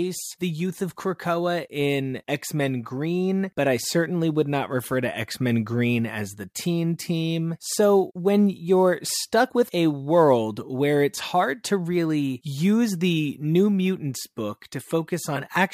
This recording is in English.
the youth of Krakoa in X Men Green, but I certainly would not refer to X Men Green as the teen team. So when you're stuck with a world where it's hard to really use the New Mutants book to focus on